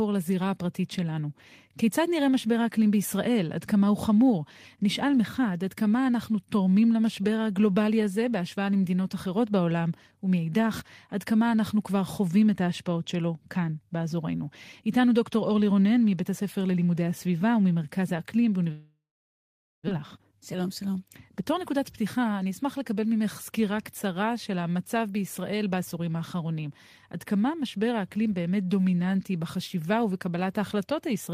לזירה הפרטית שלנו. כיצד נראה משבר האקלים בישראל? עד כמה הוא חמור? נשאל מחד עד כמה אנחנו תורמים למשבר הגלובלי הזה בהשוואה למדינות אחרות בעולם, ומאידך, עד כמה אנחנו כבר חווים את ההשפעות שלו כאן, באזורנו. איתנו דוקטור אורלי רונן מבית הספר ללימודי הסביבה וממרכז האקלים באוניברסיטת לך. שלום, שלום. בתור נקודת פתיחה, אני אשמח לקבל ממך סקירה קצרה של המצב בישראל בעשורים האחרונים. עד כמה משבר האקלים באמת דומיננטי בחשיבה ובקבלת ההחלטות